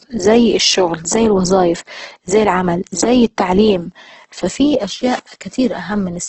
زي الشغل زي الوظايف زي العمل زي التعليم. ففي حاجات كاتيرة